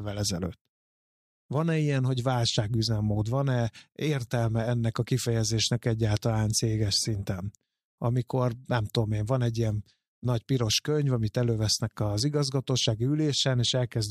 évvel ezelőtt? Van-e ilyen, hogy válságüzemmód? Van-e értelme ennek a kifejezésnek egyáltalán céges szinten? Amikor, nem tudom én, van egy ilyen nagy piros könyv, amit elővesznek az igazgatósági ülésen, és elkezdik,